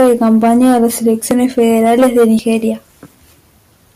de campaña de las elecciones federales de Nigeria.